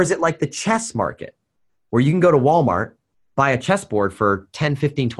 is it like the chess market, where you can go to Walmart, buy a chessboard for 10, 15,